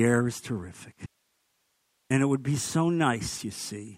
air is terrific. And it would be so nice, you see,